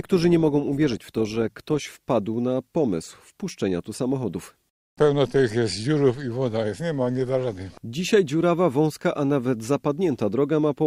Niektórzy nie mogą uwierzyć w to, że ktoś wpadł na pomysł wpuszczenia tu samochodów. Pełno tych jest dziurów i woda jest, nie ma, nie da rady. Dzisiaj dziurawa, wąska, a nawet zapadnięta droga ma